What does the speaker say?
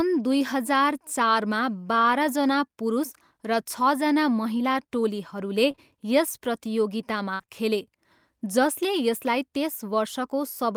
दुई हजार चारमा, बाह्रजना पुरुष र छजना महिला टोलीहरूले यस प्रतियोगितामा खेले, जसले यसलाई त्यस वर्षको